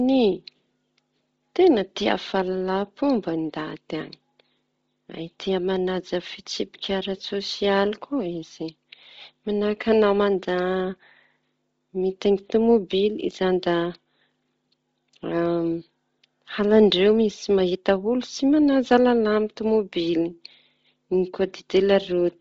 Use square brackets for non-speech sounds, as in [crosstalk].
teña tia fahalalampomba ny ndaty any, tia manaja fitsipiky ara-tsosialy. Koa izy manahaka añao ma [noise] da [hesitation] mitaingina tomobily iñy izañy [noise] da halandreo mihitsy mahita olo tsy manaja lalana ami tomobily, ny kôdy d la roty.